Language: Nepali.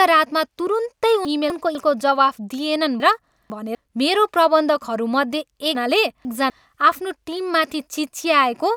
रातमा तुरुन्तै उनको इमेलको जवाफ दिएनन भनेर मेरो प्रबन्धकहरूमध्ये एक जनाले आफ्नो टिममाथि चिच्याएको